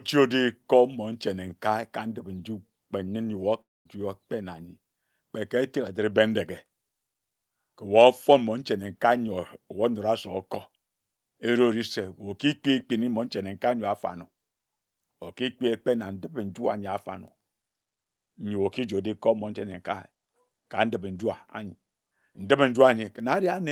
oji kor monche nenkae ka ndip nju kpe yen, nyi wee oka de okpe na nyi kpe ka etek ejit-re Bendeg he, wue ofon monche nenkae yor ono-ra se okor, ehri-ori se oki kpi ekpin-ni monche nenkae ayor a fon-anor. Oki kpi ekpe na ndip-enju ayi a-for-anor, nyi oki ji oji kor moche nenkae ka ndip-enju ahyi. Ndip-enju ahyi kǝn ani ane